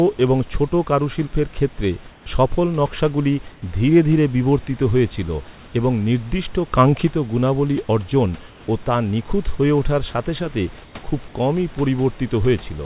এবং ছোট কারুশিল্পের ক্ষেত্রে সফল নকশাগুলি ধীরে ধীরে বিবর্তিত হয়েছিল এবং নির্দিষ্ট কাঙ্ক্ষিত গুণাবলী অর্জন ও তা নিখুঁত হয়ে ওঠার সাথে সাথে খুব কমই পরিবর্তিত হয়েছিল।